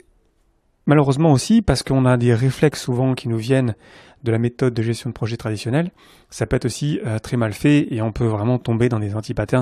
malheureusement aussi parce qu'on a des réflexes souvent qui nous viennent de la méthode de gestion de projet traditionnelle, ça peut être aussi euh, très mal fait et on peut vraiment tomber dans des anti-patterns